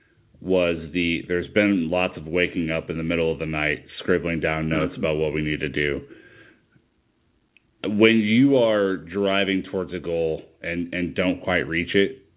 was the there's been lots of waking up in the middle of the night, scribbling down mm-hmm. notes mm-hmm. about what we need to do. When you are driving towards a goal and and don't quite reach it,